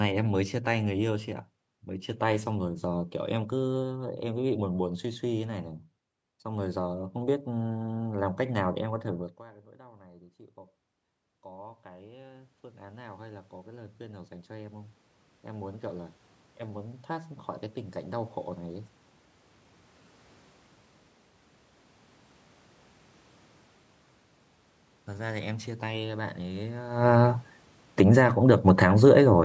này em mới chia tay người yêu chị ạ. Mới chia tay xong rồi giờ kiểu em cứ em cứ bị buồn buồn suy suy thế này này. Xong rồi giờ không biết ừm, làm cách nào để em có thể vượt qua cái nỗi đau này thì chị có có cái phương án nào hay là có cái lời khuyên nào dành cho em không? Em muốn kiểu là em muốn thoát khỏi cái tình cảnh đau khổ này ấy. Thật ra thì em chia tay bạn ấy tính ra cũng được một tháng rưỡi rồi